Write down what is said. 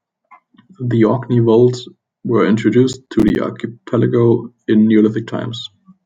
The Orkney voles were introduced to the archipelago in Neolithic times.